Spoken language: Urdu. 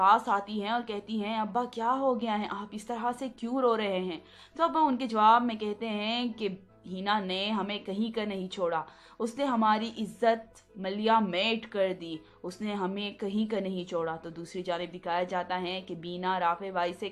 پاس آتی ہیں اور کہتی ہیں ابا کیا ہو گیا ہے آپ اس طرح سے کیوں رو رہے ہیں تو ابا ان کے جواب میں کہتے ہیں کہ ہینا نے ہمیں کہیں کا نہیں چھوڑا اس نے ہماری عزت ملیا میٹ کر دی اس نے ہمیں کہیں کا نہیں چھوڑا تو دوسری جانب دکھایا جاتا ہے کہ بینا رافع بھائی سے